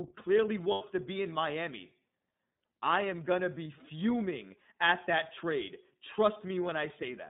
who clearly wants to be in Miami, I am going to be fuming at that trade. Trust me when I say that.